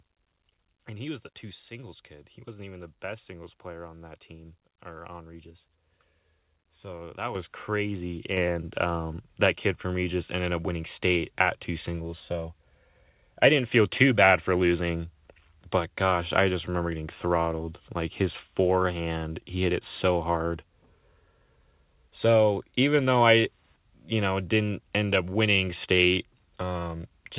and he was the two singles kid. He wasn't even the best singles player on that team or on Regis. So that was crazy, and um, that kid from Regis ended up winning state at two singles. So I didn't feel too bad for losing, but gosh, I just remember getting throttled. Like his forehand, he hit it so hard. So even though I you know, didn't end up winning state. Um,